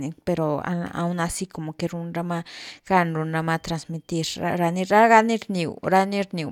ni pero aun asi run rama gan run rama transmitir ra-ra ni ra-ra ni rniu, ra ni rniu